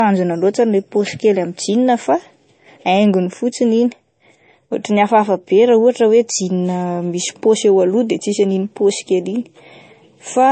tanjona loatra ilay paosy kely amin'ny jeans fa haingony fotsiny iny, ohatrin'ny hafahafa be raha ohatra hoe jeans misy paosy eo aloha dia tsis an'iny paosy kely iny, fa